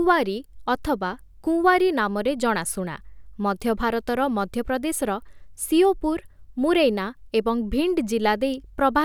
କୁୱାରୀ ଅଥବା କୁଁୱାରୀ ନାମରେ ଜଣାଶୁଣା । ମଧ୍ୟ ଭାରତର ମଧ୍ୟପ୍ରଦେଶର ଶିଓପୁର, ମୁରୈନା, ଏବଂ ଭିଣ୍ଡ ଜିଲ୍ଲା ଦେଇ